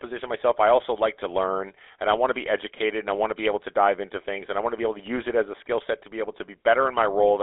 position myself. I also like to learn and I want to be educated and I want to be able to dive into things and I want to be able to use it as a skill set to be able to be better in my role